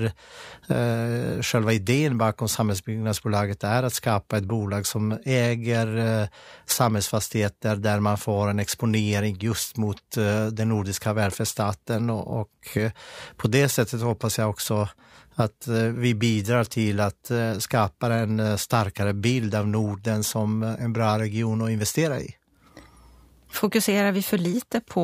eh, själva idén bakom Samhällsbyggnadsbolaget är att skapa ett bolag som äger eh, samhällsfastigheter där man får en exponering just mot eh, den nordiska välfärdsstaten och, och eh, på det sättet hoppas jag också att eh, vi bidrar till att eh, skapa en starkare bild av Norden som en bra region att investera i. Fokuserar vi för lite på